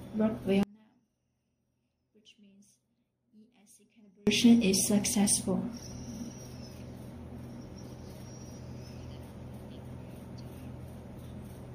work well calibration is successful.